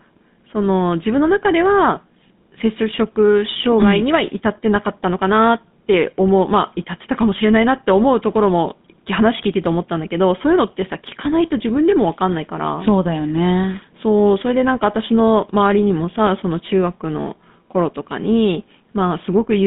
その自分の中では摂食障害には至ってなかったのかなって思う、うん、まあ至ってたかもしれないなって思うところも話聞いてて思ったんだけどそういうのってさ聞かないと自分でも分かんないからそうだよねそうそれでなんか私の周りにもさその中学の頃とかに、まあ、すごく優